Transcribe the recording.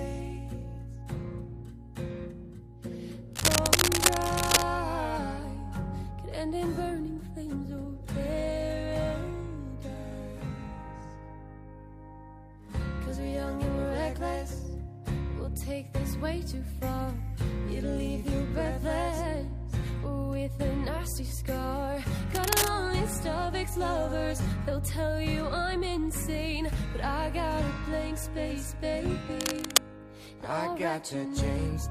Long drive could end in burning flames or paradise. Cause we're young and we're reckless. We'll take this way too far. It'll leave you breathless with a nasty scar. Got a long list of ex lovers, they'll tell you I'm insane. I got a blank space, baby. I got your James